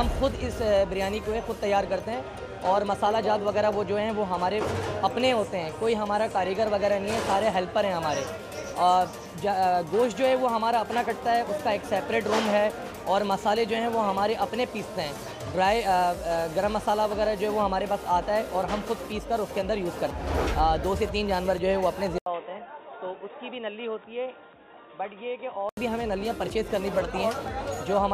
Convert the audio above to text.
हम खुद इस बिरयानी को ख़ुद तैयार करते हैं और मसाला जात वगैरह वो जो हैं वो हमारे अपने होते हैं कोई हमारा कारीगर वगैरह नहीं है सारे हेल्पर हैं हमारे और गोश्त जो है वो हमारा अपना कटता है उसका एक सेपरेट रूम है और मसाले जो हैं वो हमारे अपने पीसते हैं ड्राई गरम मसाला वगैरह जो है वो हमारे पास आता है और हम खुद पीस कर उसके अंदर यूज़ करते हैं आ, दो से तीन जानवर जो है वो अपने ज़िबा होते हैं तो उसकी भी नली होती है बट ये कि और भी हमें नलियाँ परचेज़ करनी पड़ती हैं जो हमारे